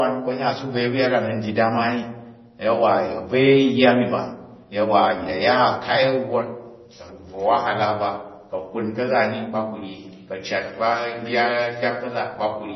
wan konyan a̱ si bvoi bu ya da na̱ n dyi dama ni, yanwa, a bvoi a̱ yya mi ma yauwa a̱ ni ya ba, a̱ kai a̱wwon. A̱ bvwo wahala ba, ku̱ a kun ka̱za ni ba ku ryi, ku̱ a̱ cat yya kyang ka̱za ni baku nyi